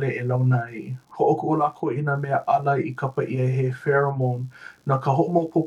e launa ai. Hoʻokuʻu lākou i nā mea ʻala i kapa ʻia he ‘pheromone’ no ka hoʻomaopopo